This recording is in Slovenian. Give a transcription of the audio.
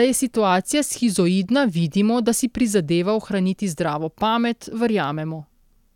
je situacija shizoidna, vidimo, da si prizadeva ohraniti zdravo pamet, verjamemo.